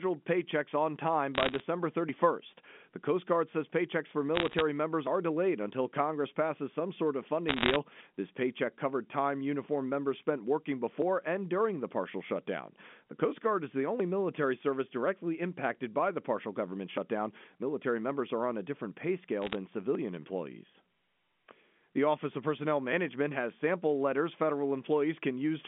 paychecks on time by December 31st. The Coast Guard says paychecks for military members are delayed until Congress passes some sort of funding deal. This paycheck covered time uniformed members spent working before and during the partial shutdown. The Coast Guard is the only military service directly impacted by the partial government shutdown. Military military members are on a different pay scale than civilian employees. The Office of Personnel Management has sample letters federal employees can use to